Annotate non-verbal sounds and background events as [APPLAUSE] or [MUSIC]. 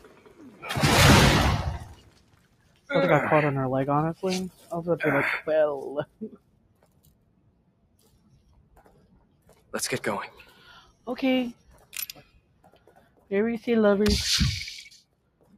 I think I caught on her leg, honestly. I was about to be like, [SIGHS] well. Let's get going. Okay. Here we see lovers.